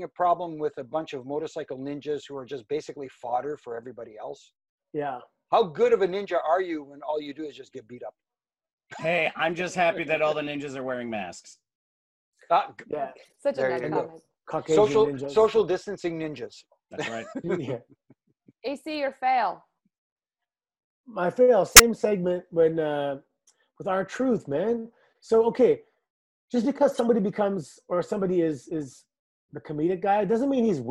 a problem with a bunch of motorcycle ninjas who are just basically fodder for everybody else. Yeah. How good of a ninja are you when all you do is just get beat up? Hey, I'm just happy that all the ninjas are wearing masks. Uh, yeah. Such a nice comment. Caucasian social ninjas. social distancing ninjas. That's right. yeah. AC or fail my fail, same segment when uh, with R-Truth, man. So okay, just because somebody becomes or somebody is is the comedic guy doesn't mean he's